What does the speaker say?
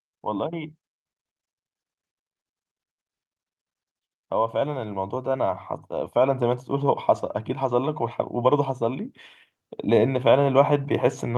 والله هو فعلا الموضوع ده انا حط... فعلا زي ما انت بتقول هو حصل اكيد حصل لك وح... وبرضه حصل لي لان فعلا الواحد بيحس ان هو